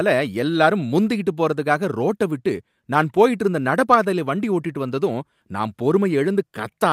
எல்லாரும் முந்திகிட்டு போறதுக்காக ரோட்ட விட்டுட்டு நான் போயிட்டு இருந்த நடைபாதையில வண்டிய ஓட்டிட்டு வந்ததும் நான் பொறுமைய இழந்து கத்த